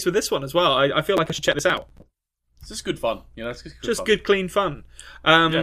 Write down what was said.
with this one as well. I, I feel like I should check this out. It's just good fun, you know. It's just good, just fun. good clean fun. Um, yeah.